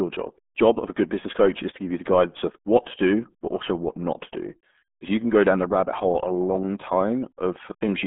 your job. Job of a good business coach is to give you the guidance of what to do, but also what not to do. Because you can go down the rabbit hole a long time of things you